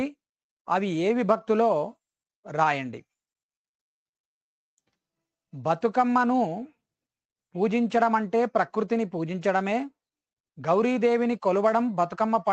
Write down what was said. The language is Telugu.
అవి ఏ విభక్తులో రాయండి బతుకమ్మను పూజించడం అంటే ప్రకృతిని పూజించడమే గౌరీదేవిని కొలువడం బతుకమ్మ